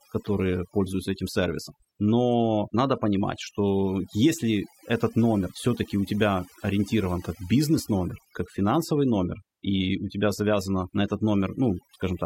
которые пользуются этим сервисом. Но надо понимать, что если этот номер все-таки у тебя ориентирован как бизнес-номер, как финансовый номер, и у тебя завязано на этот номер, ну, скажем